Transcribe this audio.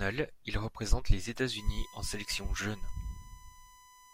il représente les États-Unis en sélection jeune.